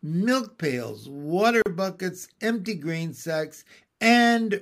milk pails, water buckets, empty grain sacks, and